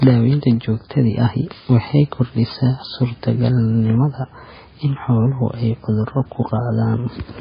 Daawaynta joogtada ahi waxay kordhisaa suurtogalnimada in xooluhu ay cudurro ku qaadaan.